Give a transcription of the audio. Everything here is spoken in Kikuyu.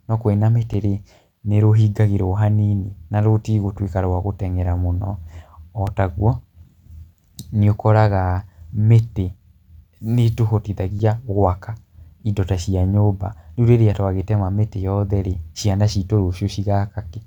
no kwĩna mĩtĩ-rĩ nĩ rũhingagĩrwo hanini na rũtigũtwĩka rwa gũteng'era mũno, o tagũo nĩũkoraga mĩtĩ nĩtũhotithagia gwaka indo ta cia nyũmba rĩu rĩrĩa twagĩtema mĩtĩ yothe-rĩ ciana citũ rũciũ cigaka kĩ